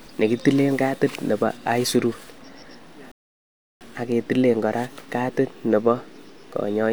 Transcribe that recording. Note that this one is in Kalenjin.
nekitilen katit nebo aisurut ak ketilen koraa katit nebo konyoset,